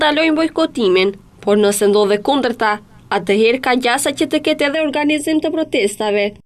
ndalojnë bojkotimin, por nëse ndodhe kundërta, atëherë ka gjasa që të ketë edhe organizim të protestave.